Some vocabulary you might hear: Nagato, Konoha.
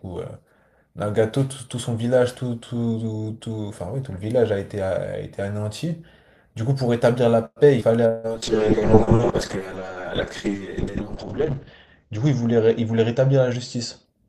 coup, euh, Nagato, tout, tout son village, tout, tout, tout, tout- enfin oui, tout le village a été, a, été anéanti. Du coup, pour rétablir la paix, il fallait anéantir également Konoha parce qu'elle a, elle a créé d'énormes problèmes. Du coup, il voulait, ré- il voulait rétablir la justice.